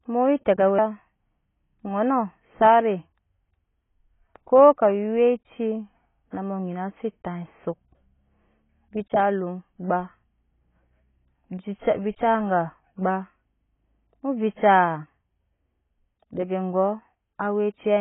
mu ŋunɔ sare ko ka we owɛci na mu nyina se etap esok vica alum gba vica anga gba mu vicaa de ge go awɛci